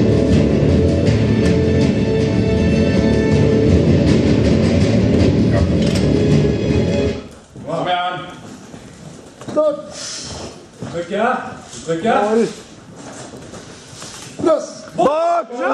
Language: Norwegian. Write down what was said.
Start. Trykke. Trykke.